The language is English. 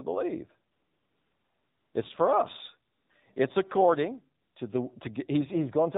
believe. It's for us. It's according to the. To, he's, he's going to